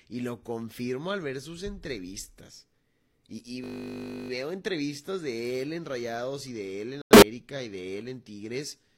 Y lo confirmo al ver sus entrevistas. y, veo entrevistas de él en Rayados y de él en América y de él en Tigres.